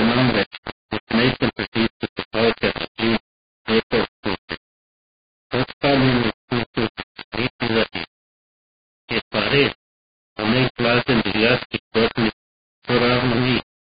namreč ob močnejšem pritisku stopalke na plin lepo občuti, podhranjenosti ni čutiti niti za hip, je pa res, da nek blazen divjaški športnik to ravno ni.